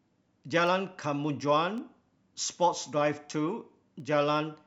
Jalan Kemajuan Sports Drive Two Jalan